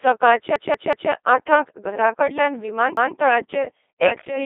सकाळचें आठांक घराकडल्यान विमानतळाचेर एक सिटी कॅब शॅड्युल कर